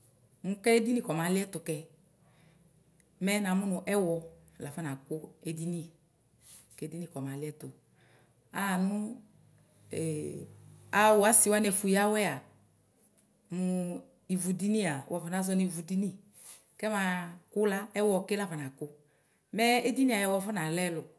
mʋ kɛ edini kɔmalɩɛtʋ kɛ mɛ namʋ nʋ ɛwɔ lafɔnakʋ edini kedini kɔmalɩɛtʋ aɣa nʋ a wʋ ɔsi wanɩ ɛfʋ ya awɛ aa wafɔna zɔnʋ ivudini kɛmakʋ la mɛ ɛwɔke lafɔnakʋ mɛ edini ayʋ ɛwɔ afɔnalɛ ɛlʋ